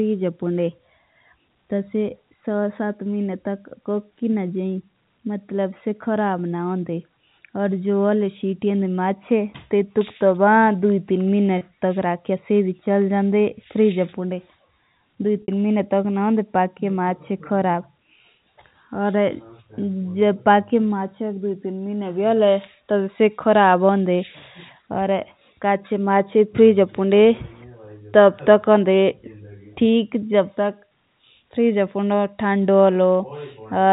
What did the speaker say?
फिरिजो पंडी तो से 6 7 महीने तक खराब ना होन। या जे सीटिये मची होन सो 5 दस मुंज जांदी खराब हुई। फ़िरिज़ो पुंडी टीबी रोंडा कच्ची मची जादा टाइम लग काहे से कि फ़िरोज़ ठंडा